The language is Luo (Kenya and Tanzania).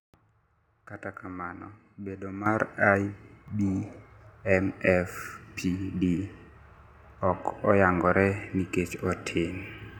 kata kamano bedo mar IBMFPD ok oyangore nikech otin